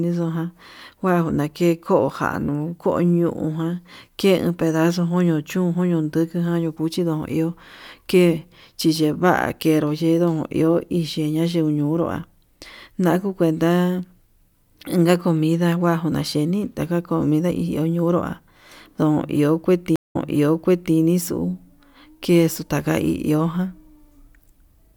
inidojan kua na kee ko'o kanuu ko'o ñujan, ke pedazo koño chun koño ndukujan koño cuchi ndon iho ke yiyiva ke'e, keron yendon iho icheña yuñundua yakuu kuenta enka comida huajua nacheni, taka comida iin ñunrua ño iho kueti xuu kexu taka hi iho ján.